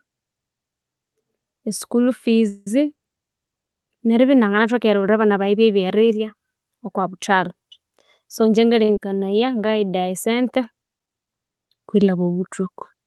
e school fees neribya inanginathoka erighulhira abana baghe ebyerirya okwa buthalha so ingye ngalhengekanaya ngayidaya esya sente kwilhaba obuthuku.